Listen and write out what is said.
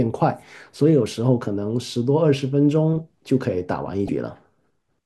快，所以有时候可能十多二十分钟就可以打完一局了。